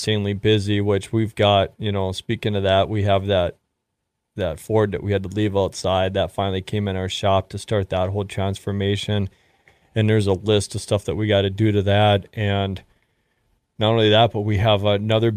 insanely busy, which we've got, you know, speaking of that, we have that that Ford that we had to leave outside that finally came in our shop to start that whole transformation. And there's a list of stuff that we got to do to that. And not only that, but we have another